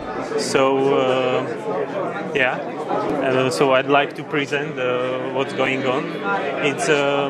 So, uh, yeah, uh, so I'd like to present uh, what's going on. It's